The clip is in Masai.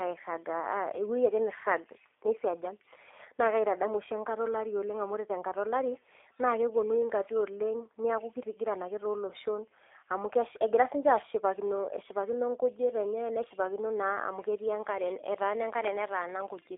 naii aake airagaa naa kaitadamu oshii enkata olari amuu koree te nkata olarii naa keponu inkatii oleng niaku kitigiran egira sininche ashipakino eshipakino nkujit enyee eshipakino naa amu keetaana enkaree neetana inkujit,